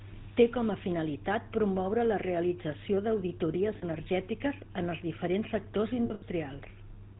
Té com a finalitat promoure la realització d'auditories energètiques en els diferents sectors industrials.